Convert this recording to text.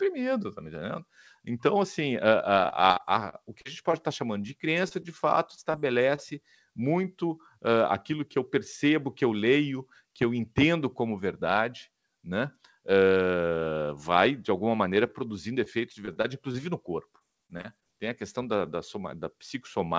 deprimido, tá me entendendo? Então, assim, a, a, a, o que a gente pode estar tá chamando de crença, de fato, estabelece muito uh, aquilo que eu percebo, que eu leio, que eu entendo como verdade, né? Uh, vai, de alguma maneira, produzindo efeitos de verdade, inclusive no corpo, né? Tem a questão da, da, soma, da psicossomática,